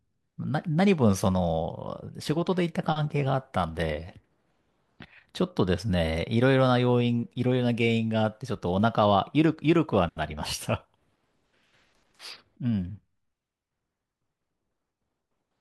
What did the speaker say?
な、何分その、仕事で行った関係があったんで、ちょっとですね、いろいろな要因、いろいろな原因があって、ちょっとお腹は、ゆるく、ゆるくはなりました。うん。